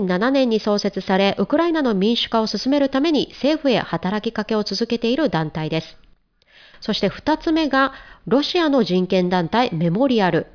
2007年に創設され、ウクライナの民主化を進めるために政府へ働きかけを続けている団体です。そして2つ目が、ロシアの人権団体メモリアル。